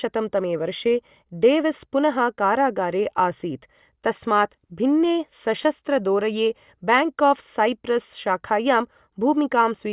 तमे वर्षे डेविस् पुनः कारागारे आसीत्, तस्मात् भिन्ने सशस्त्रदोरये, बैंक आफ् साइप्रस् शाखायां, भूमिकां